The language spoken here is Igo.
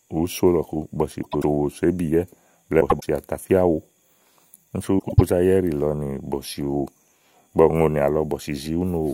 ùú so lɔ̀ku, bɔ̀sì òtòwò sò íbìyɛ́ blɛ̀ɛ bɔ̀sì àtàfíá wo sú kózá ya íɖì lɔ nì bɔ̀sì owò ígbɔ ùŋònì àlɔ̀ɔ, bɔ̀sì zìi ú no wò.